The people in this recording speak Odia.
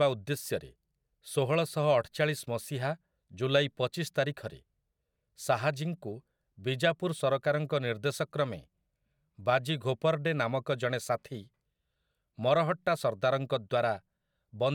ଉଦ୍ଦେଶ୍ୟରେ, ଷୋହଳଶହଅଠଚାଳିଶି ମସିହା ଜୁଲାଇ ପଚିଶି ତାରିଖରେ ଶାହାଜୀଙ୍କୁ ବିଜାପୁର୍ ସରକାରଙ୍କ ନିର୍ଦ୍ଦେଶକ୍ରମେ ବାଜି ଘୋର୍ପଡ଼େ ନାମକ ଜଣେ ସାଥୀ ମରହଟ୍ଟା ସର୍ଦ୍ଦାରଙ୍କ ଦ୍ୱାରା ବନ୍ଦୀ